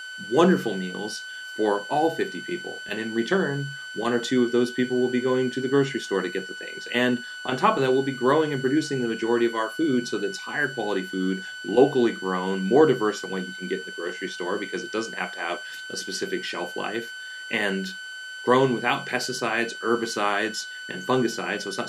wonderful meals for all 50 people. And in return, one or two of those people will be going to the grocery store to get the things. And on top of that, we'll be growing and producing the majority of our food so that it's higher quality food, locally grown, more diverse than what you can get in the grocery store because it doesn't have to have a specific shelf life. And grown without pesticides, herbicides, and fungicides, so it's not